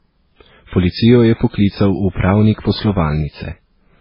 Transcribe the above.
Policijo je poklical upravnik poslovalnice.